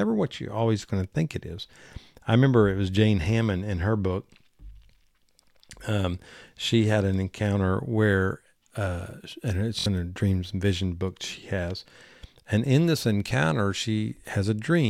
never what you're always going to think it is. I remember it was Jane Hamon in her book. Um, she had an encounter where, uh, and it's in her dreams and vision book she has, and in this encounter, she has a dream.